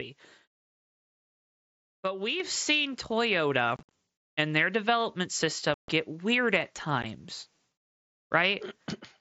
But we've seen Toyota and their development system get weird at times, right?